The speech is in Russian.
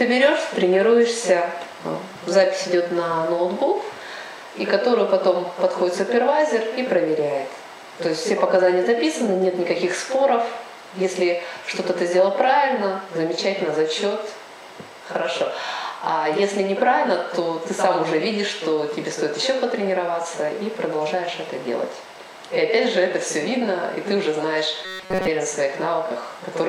ты берешь, тренируешься, а, запись идет на ноутбук, и которую потом подходит супервайзер и проверяет. То есть все показания записаны, нет никаких споров. Если что-то ты сделал правильно, замечательно, зачет, хорошо. А если неправильно, то ты сам уже видишь, что тебе стоит еще потренироваться и продолжаешь это делать. И опять же, это все видно, и ты уже знаешь и уверен в своих навыках, которые